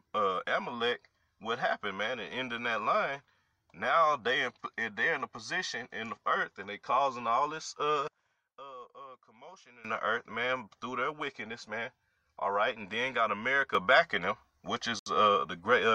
uh Amalek, what happened, man? And ending that line, now they in, they're in a position in the earth and they causing all this uh uh uh commotion in the earth, man, through their wickedness, man. All right, and then got America backing them which is uh, the great uh,